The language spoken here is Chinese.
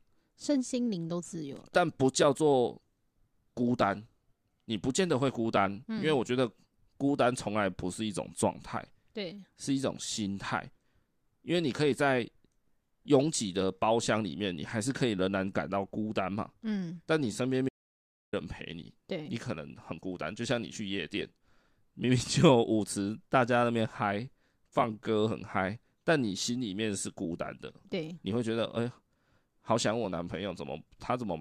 身心灵都自由，但不叫做孤单。你不见得会孤单，因为我觉得孤单从来不是一种状态，对，是一种心态。因为你可以在拥挤的包厢里面，你还是可以仍然感到孤单嘛。嗯，但你身边明人陪你，对你可能很孤单。就像你去夜店，明明就舞池大家那边嗨，放歌很嗨，但你心里面是孤单的。对，你会觉得哎。好想我男朋友，怎么他怎么